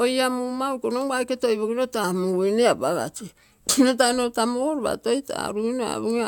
nnotainolo lapa toi tamgim apogim oii ii muu iko nogu aike toipogino tanmunguina nno tainolo tamu ogo lopa toi tarugimo apogim aga